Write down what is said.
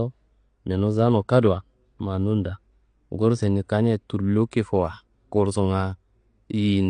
menu zawunu kaduwa ma nun daa, gursini kaniye tullo kifuwa, gursunga yindi